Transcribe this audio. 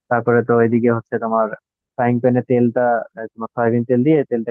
তারপরে তো এদিকে হচ্ছে তোমার ফ্রাইং প্যানে তেলটা আহ, তোমার সয়াবিন তেল দিয়ে তেলটা